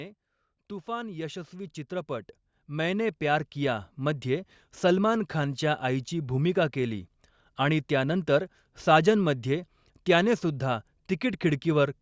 तुफान यशस्वी चित्रपट मैंने प्यार किया मध्ये सलमान खानच्या आईची भूमिका केली आणि त्यानंतर साजनमध्ये, त्यानेसुद्धा तिकीट खिडकीवर